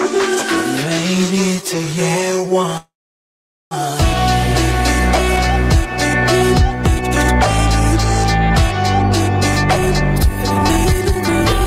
Turn the baby to year one.